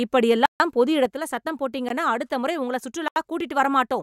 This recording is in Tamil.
இப்படி எல்லாம் பொது இடத்துல சத்தம் போட்டீங்கன்னா அடுத்த முறை உங்கள சுற்றுலா கூட்டிட்டு வர மாட்டோம்.